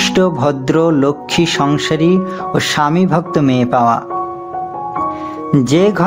ভদ্র লক্ষ্মী সংসারী ও স্বামীভক্ত মেয়ে পাওয়া যে